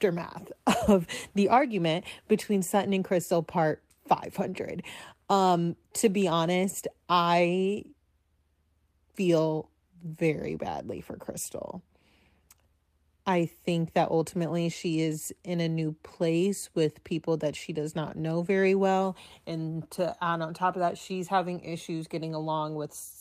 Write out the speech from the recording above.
aftermath of the argument between Sutton and Crystal, part 500. Um, to be honest, I feel very badly for Crystal. I think that ultimately she is in a new place with people that she does not know very well. And to add on top of that, she's having issues getting along with